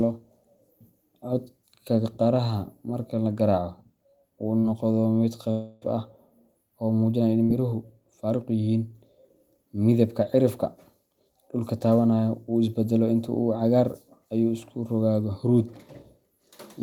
codka qaraha marka la garaaco uu noqdo mid ah oo muujinaya in miruhu faaruq yihiin, midabka cirifka dhulka taabanaya uu isbedelo intuu ahaa cagaar ayuu isu rogaa huruud,